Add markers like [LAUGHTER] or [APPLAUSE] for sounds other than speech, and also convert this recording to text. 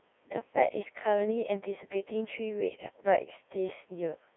the fed is currently anticipating three rate [NOISE] rides this year